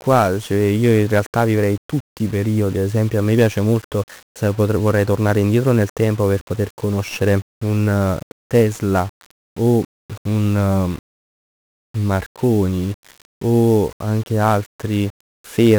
qua io vivrei tutti i periodi, ad esempio a me piace molto, vorrei tornare indietro nel tempo per poter conoscere un Tesla, o un Marconi, o anche altri